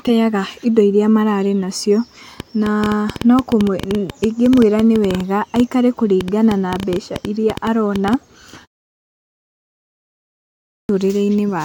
mateaga indo irĩa mararĩ nacio na ingĩmwĩra nĩ wega aikare kũringana na mbeca irĩa arona ,mũtũrĩre-inĩ